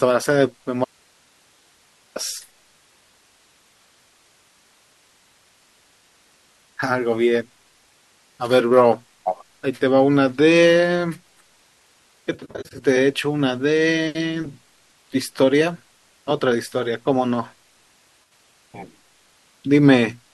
me la sé de memoria. Paz. Algo bien. A ver, bro. Ahí te va una de... ¿Qué te parece si te echo una de historia? Otra de historia, ¿cómo no? Dime,